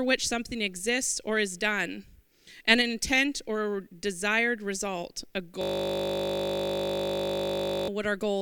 which something exists or is done, an intent or desired result, a goal. what our goal